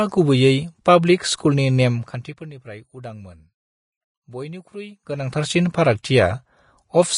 गुबैयै पब्लिक स्कुलनि नेम खान्थिफोरनिफ्राय उदांमोन, बुयनिख्रुइ गोनांथारसिन फारागथिया